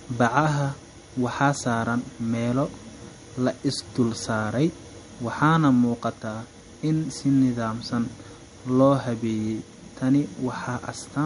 Bacaha waxaa saaran meelo la is dul saaray, waxaana muuqataa in si nidaamsan loo habeeyey tani waxa astaan